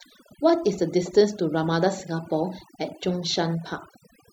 What IS The distance to Ramada Singapore At Zhongshan Park